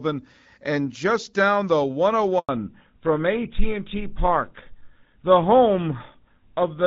Melvin and just down the 101 from AT&T Park, the home of the